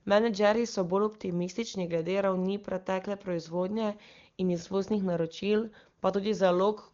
Menedžerji so bolj optimistični glede ravni pretekle proizvodnje in izvoznih naročil, pa tudi zalog